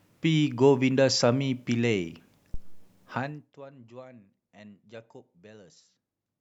P Govindasamy Pillai Han Tan Juan and Jacob Ballas